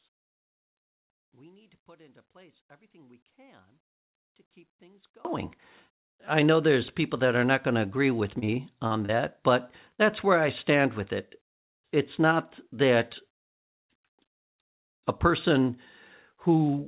We need to put into place everything we can to keep things going. I know there's people that are not going to agree with me on that, but that's where I stand with it. It's not that a person who